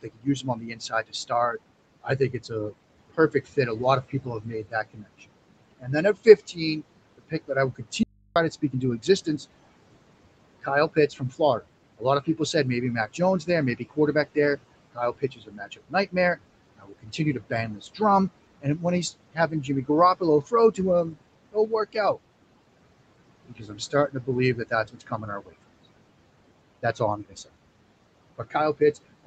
they could use him on the inside to start. I think it's a perfect fit. A lot of people have made that connection. And then at 15, the pick that I will continue try to speak into existence, Kyle Pitts from Florida. A lot of people said maybe Mac Jones there, maybe quarterback there. Kyle Pitts is a matchup nightmare. I will continue to bang this drum, and when he's having Jimmy Garoppolo throw to him, it'll work out. Because I'm starting to believe that that's what's coming our way, friends. That's all I'm going to say. But Kyle Pitts, I will